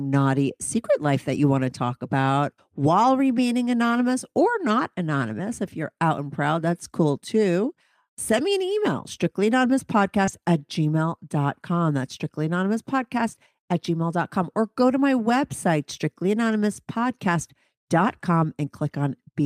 naughty secret life that you want to talk about while remaining anonymous or not anonymous, if you're out and proud, that's cool too send me an email, strictlyanonymouspodcast at gmail.com. That's strictlyanonymouspodcast at gmail.com. Or go to my website, strictlyanonymouspodcast.com, and click on Be